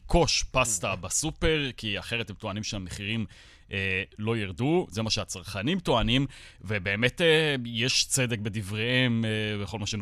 לרכוש פסטה בסופר, כי אחרת הם טוענים שהמחירים... אה, לא ירדו, זה מה שהצרכנים טוענים, ובאמת אה, יש צדק בדבריהם אה, בכל מה